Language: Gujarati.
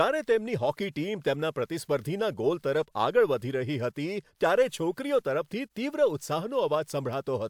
જ્યારે તેમની હોકી ટીમ તેમના પ્રતિસ્પર્ધીના ગોલ તરફ આગળ વધી રહી હતી, ત્યારે છોકરીઓ તરફથી તીવ્ર ઉત્સાહનો અવાજ સંભળાતો